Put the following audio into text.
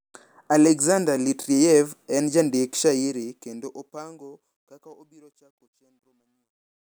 Alexander Litreyev en jandik shairi kendo opango kaka obiro chako chenro manyien.